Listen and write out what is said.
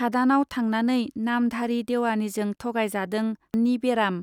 हादानाव थांनानै नामधारि देवानिजों थगायजादों हादाननि बेराम.